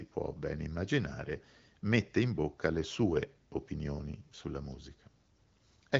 può ben immaginare, mette in bocca le sue opinioni sulla musica.